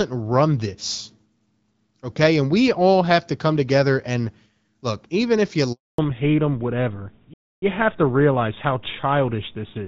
run this, okay? And we all have to come together and look. Even if you him, hate him, whatever, you have to realize how childish this is.